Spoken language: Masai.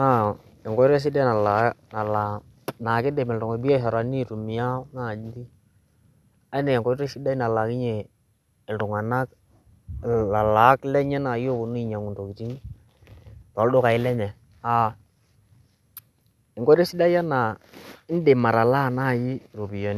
naa enkoitoi sidai naa keidim irbiasharani aitumia naji ena enkoitoi sidai nalaakinyie iltung'anak ilaalak lenye nayii oponu ainyang'u intokiting' tooldukai lenye enkoitoi sidai enaa indim atalaa naaji iropiyiani